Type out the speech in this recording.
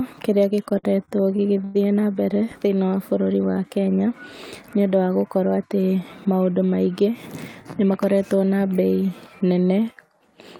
kĩrĩa gĩkoretwo gĩgĩthiĩ nambere thĩiniĩ wa bũrũri wa Kenya nĩ ũndũ wa gũkorwo atĩ maũndũ maingĩ nĩ makoretwo na mbei nene,